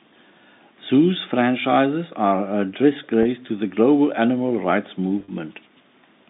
Zoos franchises are a disgrace to the global animal rights movement.